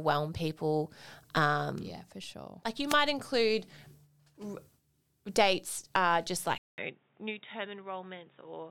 overwhelm people. Um, yeah, for sure. Like you might include r- dates, uh, just like, you know, new term enrollments or